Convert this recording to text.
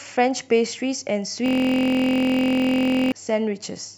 French pastries and sweets sandwiches